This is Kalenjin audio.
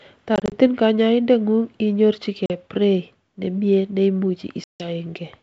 toretin kanyoindetngung inyorchigei prey nemie neimuchi istoengei